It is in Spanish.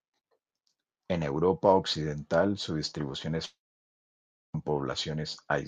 En Europa occidental su distribución es con poblaciones